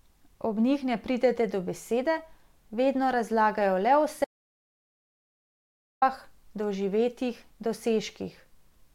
Ob njih ne pridete do besede, vedno razlagajo le o težavah, doživetjih, dosežkih.